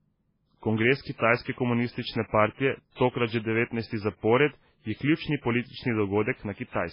Kongres Kitajske komunistične partije, tokrat že devetnajsti zapored, je ključni politični dogodek na Kitajskem.